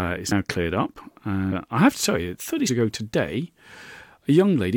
Uh, it's now cleared up, and uh, I have to tell you, 37 ago today, a young lady